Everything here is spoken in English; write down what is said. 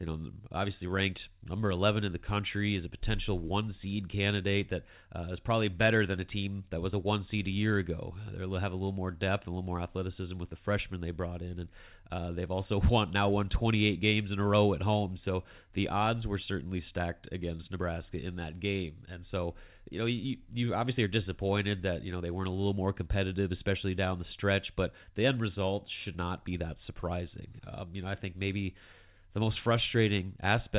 you know, obviously ranked number 11 in the country is a potential one seed candidate that uh, is probably better than a team that was a one seed a year ago. They'll have a little more depth, a little more athleticism with the freshmen they brought in, and uh, they've also won now won 28 games in a row at home. So the odds were certainly stacked against Nebraska in that game, and so you know, you, you obviously are disappointed that, you know, they weren't a little more competitive, especially down the stretch, but the end result should not be that surprising. Um, you know, I think maybe the most frustrating aspect